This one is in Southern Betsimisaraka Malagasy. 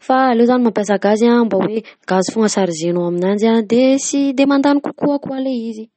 fa aleo zany mampiasa gazy a mba hoe gazy foagna chargenao aminanjy a de sy de mandany kokoa ko le izy.